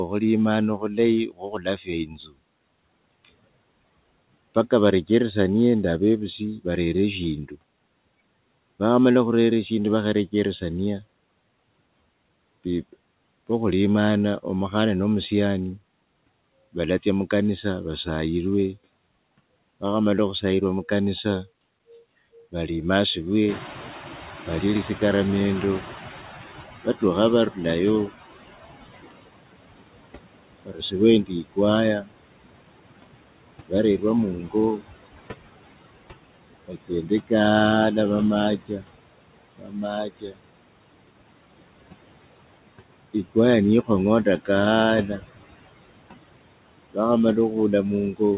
Ovulimano vulayi vyokhulafia insu, paka varecheresiane mende avevusi varere eshindu nivakhamala khurera shindu varecheresiana bib vokhulimana omukhana no musiani valatsia mukanisa vasairwe, nivakhamala okhusairwa mukanisa valivasilwe valie elisikaramendu, vatukha varulayo varusiiwo nende ikwaya varerwa mungo vachende kaal vamacha, vamacha ikwaya niikhong’onda kala vakhamala khula mungo